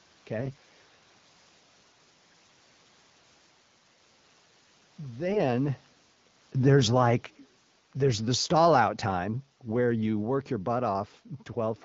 okay? then there's like there's the stall out time where you work your butt off 12